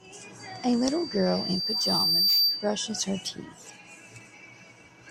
A little girl in pajamas brushes her teeth.